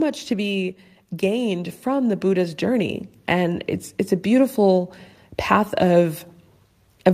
much to be gained from the Buddha's journey and it's it's a beautiful path of of